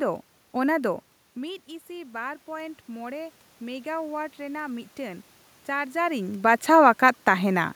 ᱫᱚ ᱚᱱᱟ ᱫᱚ ᱢᱤᱫ ᱤᱥᱤ ᱵᱟᱨ ᱯᱚᱭᱮᱱᱴ ᱢᱚᱬᱮ ᱢᱮᱜᱟᱼᱳᱣᱟᱴ ᱨᱮᱱᱟᱜ ᱢᱤᱫᱴᱮᱱ ᱪᱟᱨᱡᱟᱨ ᱤᱧ ᱵᱟᱪᱷᱟᱣ ᱟᱠᱟᱫ ᱛᱟᱦᱮᱱᱟ ᱾